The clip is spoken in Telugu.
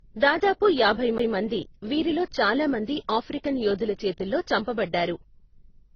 దాదాపు యాభై మంది, వీరిలో చాలా మంది ఆఫ్రికన్ యోధుల చేతుల్లో చంపబడ్డారు.